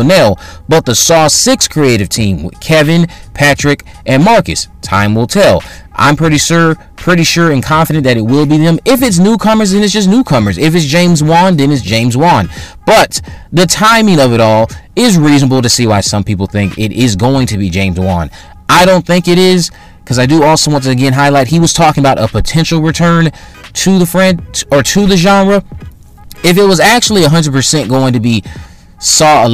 Whannell, but the Saw 6 creative team with Kevin, Patrick, and Marcus. Time will tell. I'm pretty sure, pretty sure and confident that it will be them. If it's newcomers, then it's just newcomers. If it's James Wan, then it's James Wan. But the timing of it all is reasonable to see why some people think it is going to be James Wan. I don't think it is because I do also want to again highlight he was talking about a potential return to the friend or to the genre. If it was actually 100% going to be Saw